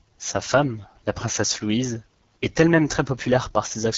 Sa femme, la princesse Louise, est elle-même très populaire par ses actions